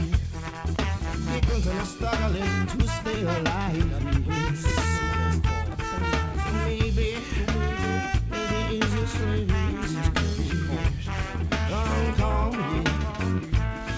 alive. Dickens and struggling to stay alive. Maybe, maybe it's a slave. Don't call me.